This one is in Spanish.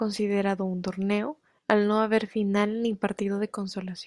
considerado un torneo al no haber final ni partido de consolación.